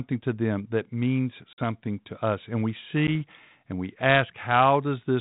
to them that means something to us. And we see and we ask, how does